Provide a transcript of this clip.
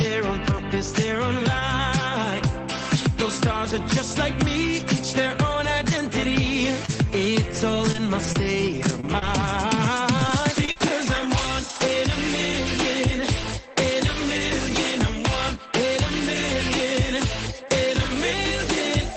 their own purpose, their own light. Those stars are just like me, each their own identity. It's all in my state of mind.